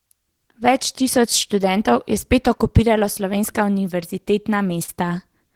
Več tisoč študentov je spet okupiralo slovenska univerzitetna mesta.